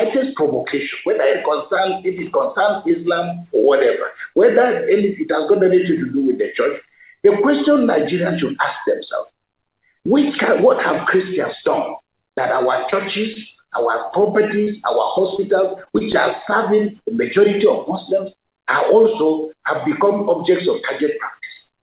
slightest provocation, whether it concerns, if it concerns Islam or whatever, whether it has got anything to do with the church, the question Nigerians should ask themselves, which can, what have Christians done that our churches our properties, our hospitals, which are serving the majority of Muslims, are also have become objects of target practice.